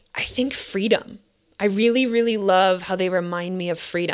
I think freedom. I really, really love how they remind me of freedom,